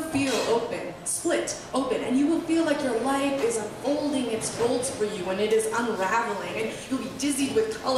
feel open, split, open, and you will feel like your life is unfolding its folds for you and it is unraveling, and you'll be dizzied with